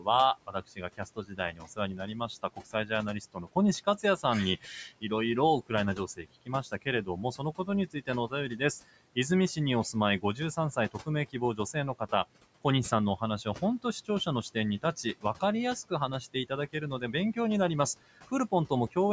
は私がキャスト時代にお世話になりました国際ジャーナリストの小西克也さんに いろいろウクライナ情勢聞きましたけれどもそのことについてのお便りです泉市にお住まい53歳匿名希望女性の方小西さんのお話は本当視聴者の視点に立ち分かりやすく話していただけるので勉強になりますフルポンとも共